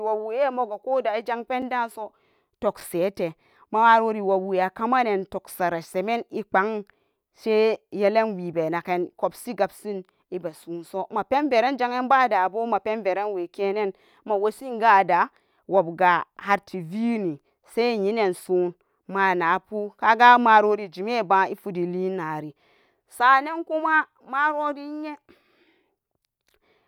wobwe moga koda ijan pendaso toksiate, ma marori wobwe akamanen semen i npang she yelan wibe najen, kwabsi gabsin ibasoso ma oenveren ja'an badabo mapen verenwekenen mawasigada wobga harti vini sai yinan son, manapu kaga marori jemeba ifidili nari sa'anan kuma marori iye